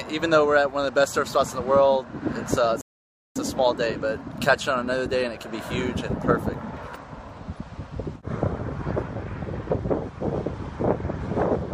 even though we're at one of the best surf spots in the world, it's, uh, it's a small day, but catch it on another day and it can be huge and perfect.